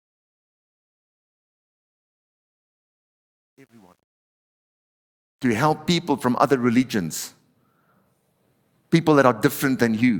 Not just Christians, everyone. To help people from other religions, people that are different than you.